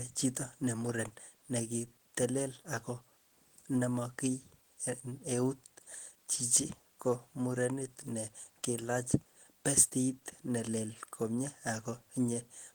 chito ne muren, ne kitelel ako nemo kiy en eut. Chichi ko murenet ne kilach pestit nelel komyee, akotinye